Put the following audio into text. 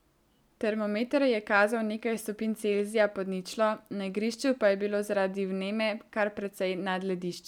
Termometer je kazal nekaj stopinj Celzija pod ničlo, na igrišču pa je bilo zaradi vneme kar precej nad lediščem.